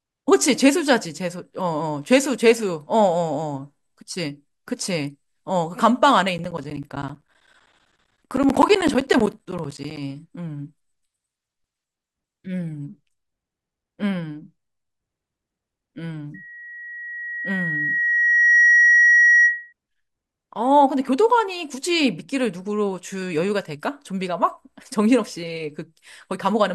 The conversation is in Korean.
그치, 죄수자지죄수 어, 어, 제수, 제수, 어, 어, 어. 그치, 그치. 어, 그 감방 안에 있는 거지니까. 그러면 거기는 절대 못 들어오지. 음, 음, 음, 음, 음. 어, 근데 교도관이 굳이 미끼를 누구로 줄 여유가 될까? 좀비가 막 정신없이 그, 거기 감옥 안에